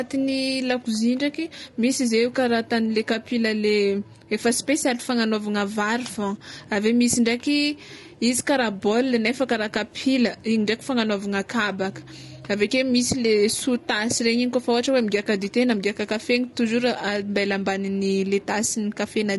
agnatin'ny lakozia ndraiky, misy izy eo kara ataonle kapila le efa spesialy fagnanaovana vary fô, misy ndraiky izy kara bôly nefa kara kapila, igny ndraiky fagnanaovana kabaka, aveke misy le sotasy regny igny kôfa ôhatra hoe migiaka dite na migiaka kafe igny toujours ambela ambaninle tasin'ny kafe na